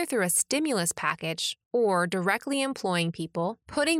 through a stimulus package or directly employing people, putting